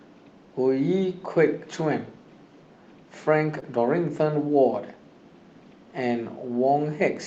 Ooi Kok Chuen Frank Dorrington Ward and Wong Heck